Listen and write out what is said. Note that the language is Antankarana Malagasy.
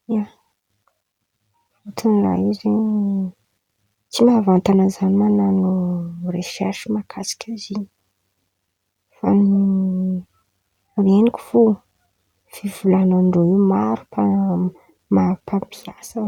ia, fôtiny raha io zen̈y tsy mavantan̈a Zaho man̈ano resersy makasika izy in̈y fa ny ren̈iko fo fivolan̈andreo io maro mpa- maro mpampiasa